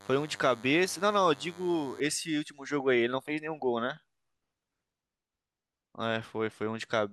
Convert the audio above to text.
Foi um de cabeça. Não, não, eu digo esse último jogo aí, ele não fez nenhum gol, né? É, foi, foi um de